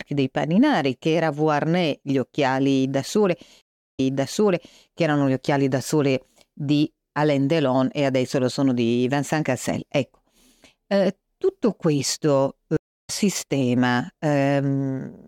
dei paninari, che era Voarnet, gli occhiali da sole, che erano gli occhiali da sole di Alain Delon e adesso lo sono di Vincent Cassel. Ecco, eh, tutto questo eh, sistema ehm,